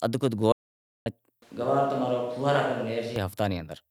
ازخود گوار تماں رو پھوئارا کرے نیکرشے ہفتاں